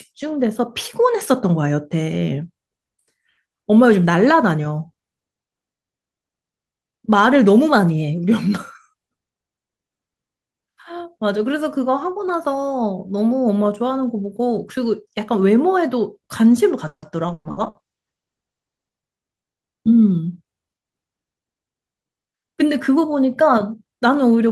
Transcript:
집중돼서 피곤했었던 거야 여태 엄마 요즘 날라다녀 말을 너무 많이 해 우리 엄마 맞아 그래서 그거 하고 나서 너무 엄마 좋아하는 거 보고 그리고 약간 외모에도 관심을 갖더라 엄마가 음 근데 그거 보니까 나는 오히려